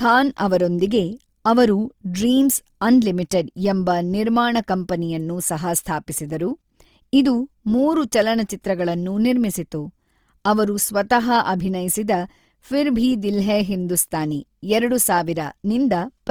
ಖಾನ್ ಅವರೊಂದಿಗೆ, ಅವರು Dreamz Unlimited ಎಂಬ ನಿರ್ಮಾಣ ಕಂಪನಿಯನ್ನು ಸಹ-ಸ್ಥಾಪಿಸಿದರು, ಇದು ಮೂರು ಚಲನಚಿತ್ರಗಳನ್ನು ನಿರ್ಮಿಸಿತು, ಅವರು ಸ್ವತಃ ಅಭಿನಯಿಸಿದ ಫಿರ್ ಭಿ ದಿಲ್ ಹೈ ಹಿಂದೂಸ್ತಾನಿ (ಎರಡು ಸಾವಿರ) ನಿಂದ